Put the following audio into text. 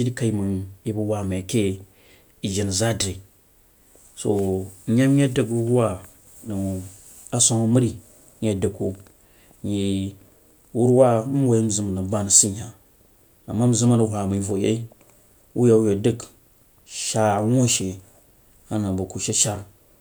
jirijaimang waa mai keh yeh ku janazadri su nyah dang wuruwa ziun asammari nyeh dang ku wuru waa nzam nrig ban sah hah mzang a ri wuh mai vo yeh wuh yeh wuh yak dang shaa wuh shi anang bu ku shad she